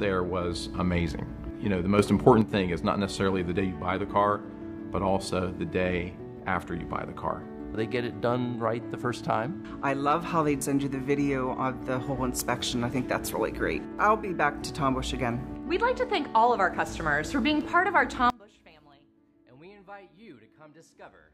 there was amazing. You know, the most important thing is not necessarily the day you buy the car, but also the day after you buy the car. They get it done right the first time. I love how they'd send you the video of the whole inspection. I think that's really great. I'll be back to Tom Bush again. We'd like to thank all of our customers for being part of our Tom Bush family. And we invite you to come discover